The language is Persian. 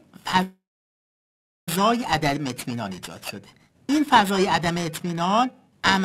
فضای عدم اطمینان ایجاد شده این فضای عدم اطمینان